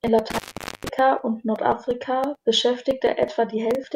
In Lateinamerika und Nordafrika beschäftigt er etwa die Hälfte